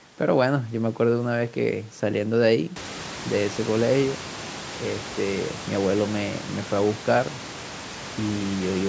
Pero bueno, yo me acuerdo de una vez que saliendo de ahí, de ese colegio, este, mi abuelo me, me fue a buscar y yo